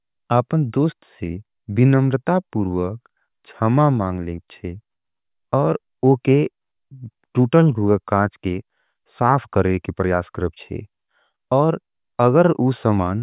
आपन दोस्ट से विनम्रता पूर्वक छमा मांग लेख जे, और उके टूटल हुआ कांच के साफ करे के परियास करब जे, और अगर उस समान